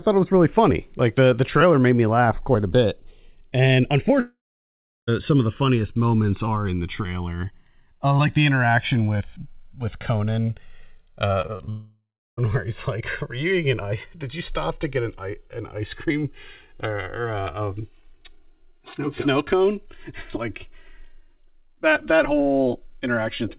thought it was really funny. Like the the trailer made me laugh quite a bit. And unfortunately, the some of the funniest moments are in the trailer, uh, like the interaction with with Conan. Uh, the, one where he's like, "Were you eating an ice? Did you stop to get an ice an ice cream uh, or, or uh, a um, snow cone. snow cone?" like that that whole interaction at the